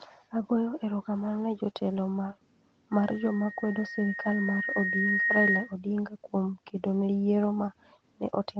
Agoyo erokamano ne jatelo mar joma kwedo sirkal Raila Odinga kuom kedo ne yiero ma ne otim